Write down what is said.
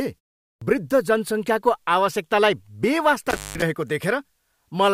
वृद्ध जनसङ्ख्याको आवश्यकतालाई बेवास्ता गरिरहेको देखेर मलाई